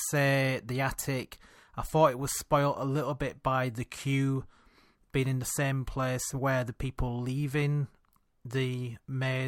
say the attic. I thought it was spoilt a little bit by the queue being in the same place where the people leaving the mayors